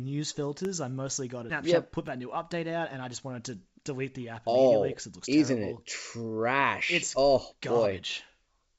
use filters. I mostly got it Snapchat yep. put that new update out, and I just wanted to delete the app oh, immediately because oh, it looks isn't terrible. it trash? It's oh garbage. Boy.